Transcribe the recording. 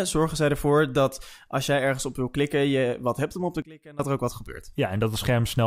zorgen zij ervoor dat als jij ergens op wil klikken, je wat hebt om op te klikken en dat er ook wat gebeurt. Ja, en dat het scherm snel